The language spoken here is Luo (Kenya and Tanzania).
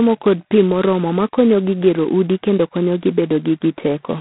kod pi moromo ma konyogi gero udi kendo konyogi bedo gi teko.